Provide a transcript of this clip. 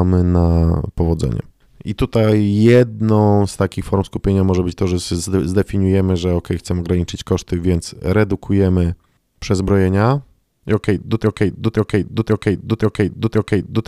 mamy na powodzenie. I tutaj jedną z takich form skupienia może być to, że zdefiniujemy, że ok, chcemy ograniczyć koszty, więc redukujemy przezbrojenia. I ok, do